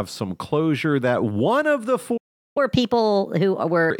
some closure that one of the four people who were